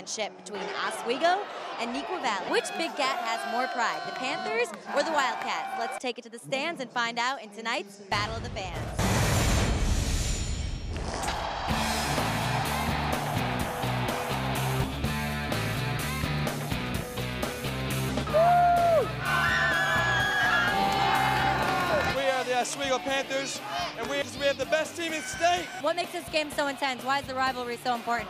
between Oswego and Neuqua Valley. Which Big Cat has more pride, the Panthers or the Wildcats? Let's take it to the stands and find out in tonight's Battle of the Fans. Oswego Panthers, and we because we have the best team in state. What makes this game so intense? Why is the rivalry so important?